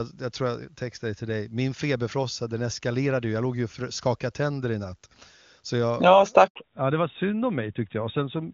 jag tror jag textade till dig, min feberfrossa den eskalerade ju, jag låg ju och skakade tänder i natt. Så jag, ja, stack. Ja, det var synd om mig tyckte jag. Och, sen så,